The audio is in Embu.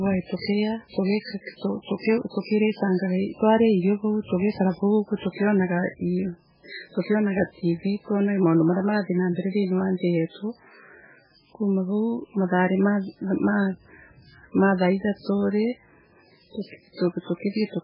kivwaii tukiria, tuki tukiricanga. Twaria irio tukikara vau uguo tukionaga irio tukionaga T. V twonage maundu maria marathie na mbere, thiini wa yetu. Kuuma vau mathaari ma ma thaa ithaturi, tukithie tuki